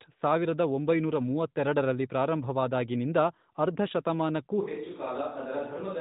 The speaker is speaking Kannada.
ಸಾವಿರದ ಒಂಬೈನೂರ ಮೂವತ್ತೆರೆಡರಲ್ಲಿ ಪ್ರಾರಂಭವಾದಾಗಿನಿಂದ ಅರ್ಧ ಶತಮಾನಕ್ಕೂ ಹೆಚ್ಚು ಕಾಲ ಅದರ